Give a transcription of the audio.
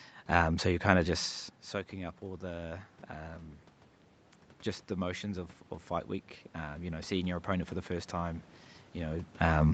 Um, so you're kind of just soaking up all the um, just the motions of, of fight week. Um, you know, seeing your opponent for the first time, you know um,